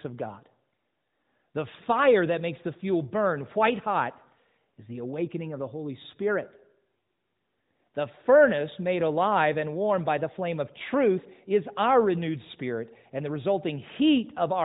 of God. The fire that makes the fuel burn white hot is the awakening of the Holy Spirit the furnace made alive and warmed by the flame of truth is our renewed spirit, and the resulting heat of our